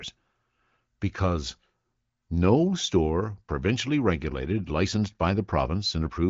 Because no store, provincially regulated, licensed by the province, and approved